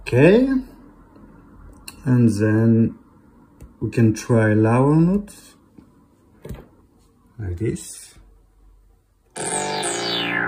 okay and then we can try lower notes like this